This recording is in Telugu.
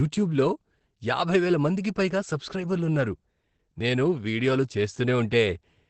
యూట్యూబ్లో యాభై వేల మందికి పైగా సబ్స్క్రైబర్లున్నారు. నేను వీడియోలు చేస్తూనే ఉంటే,